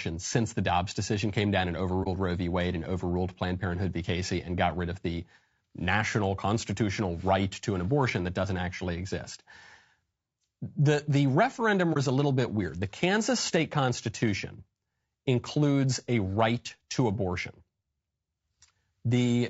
since the Dobbs decision came down and overruled Roe v. Wade and overruled Planned Parenthood v. Casey and got rid of the national constitutional right to an abortion that doesn't actually exist. The, the referendum was a little bit weird. The Kansas state constitution includes a right to abortion. The